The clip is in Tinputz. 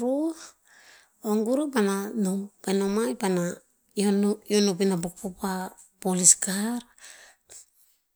kuruh, ong kuruh, paena pah noma paena eon- eon hop ina pukpuk pah polis kar,